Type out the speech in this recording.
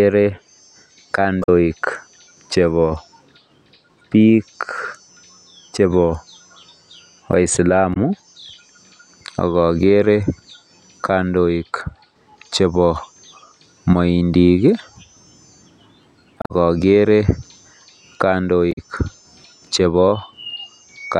agere kandoik chebo bik chebo waislamu agere kandoik chebo maindik akoagere kandoik chebo